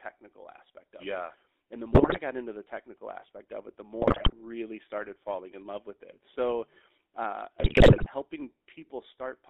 technical aspect of yeah. it. And the more I got into the technical aspect of it, the more I really started falling in love with it. So, uh, again, helping people start